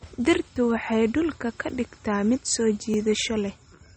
Dhirtu waxay dhulka ka dhigtaa mid soo jiidasho leh.